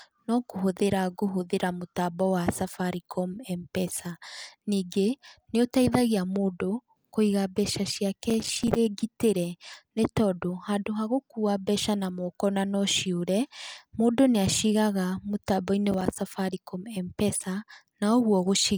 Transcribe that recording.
nokũhũthĩra ngũhũthĩra mĩtambo wa Safaricom Mpesa ningĩ nĩũteithagia mũndũ kũiga mbeca ciake cirĩngiitĩre nĩtondũ handũ ha gũkua mbeca na guoko no ciore ,mũndũ nĩacigaga mũtamboinĩ wa Safaricom Mpesa nĩguo